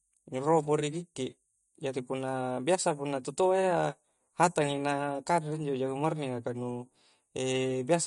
nyu' roko' ri kikki', jadi punna biasa punna tu' toa' ya hatangi na kanre injo' jagung marninga' kah nu', e'biasa